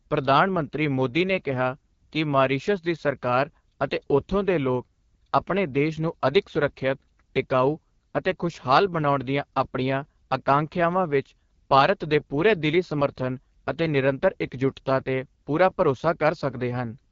ਪ੍ਰਧਾਨ ਮੰਤਰੀ ਮੋਦੀ ਨੇ ਕਿਹਾ ਕਿ ਮਾਰੀਸ਼ਸ ਦੀ ਸਰਕਾਰ ਅਤੇ ਉਥੋਂ ਦੇ ਲੋਕ ਆਪਣੇ ਦੇਸ਼ ਨੂੰ ਅਧਿਕ ਸੁਰੱਖਿਅਤ, ਟਿਕਾਊ ਅਤੇ ਖੁਸ਼ਹਾਲ ਬਣਾਉਣ ਦੀਆਂ ਆਪਣੀਆਂ ਆਕਾਂਖਿਆਵਾਂ ਵਿੱਚ ਭਾਰਤ ਦੇ ਪੂਰੇ ਦਿਲੀ ਸਮਰਥਨ ਅਤੇ ਨਿਰੰਤਰ ਇਕਜੁੱਟਤਾ ਤੇ ਪੂਰਾ ਭਰੋਸਾ ਕਰ ਸਕਦੇ ਹਨ।